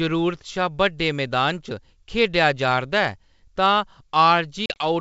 जरूरत शा बड्डे मैदाना च खेढेआ जा 'रदा ऐ, तां आरजी